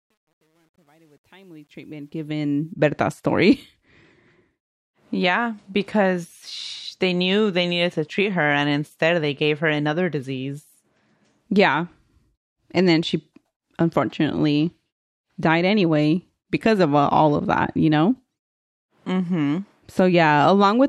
assume that they weren't provided with timely treatment given Berta's story. Yeah, because sh- they knew they needed to treat her and instead they gave her another disease. Yeah. And then she unfortunately died anyway because of uh, all of that, you know? Mm-hmm. So, yeah, along with